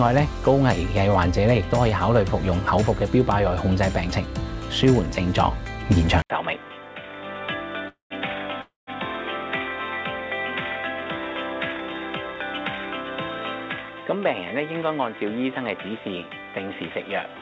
外咧，高危嘅患者咧亦都可以考慮服用口服嘅標靶藥控制病情、舒緩症狀、延長壽命。咁病人咧應該按照醫生嘅指示，定時食藥。咁千祈唔好